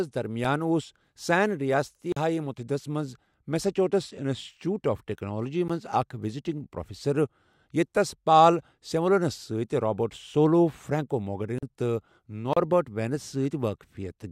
درمیان اوس سین ریاستہائے متحدہ ہس منز Massachusetts institute of technology منز اکھ وزٹنگ پروفیسر ، ییتہِ تس Paul Samuelson, Robert Solow, Franco Modigliani, اور نوربرٹ وینرس سۭتۍ واقفیت